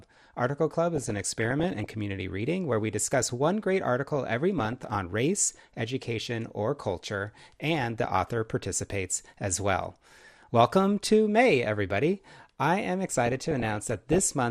Article Club is an experiment in community reading where we discuss one great article every month on race, education, or culture, and the author participates as well. Welcome to May, everybody. I am excited to announce that this month's